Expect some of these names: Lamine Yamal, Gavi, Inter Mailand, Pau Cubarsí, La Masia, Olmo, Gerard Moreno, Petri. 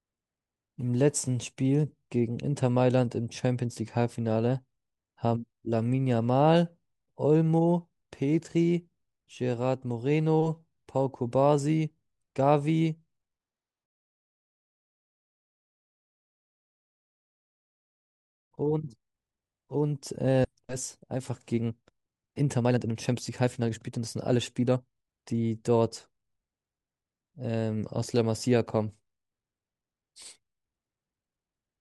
Im letzten Spiel gegen Inter Mailand im Champions League Halbfinale haben Lamine Yamal, Olmo, Petri, Gerard Moreno, Pau Cubarsí, Gavi und, und äh, es einfach gegen Inter Mailand im Champions League Halbfinale gespielt und das sind alle Spieler, die dort Ähm, aus La Masia kommen.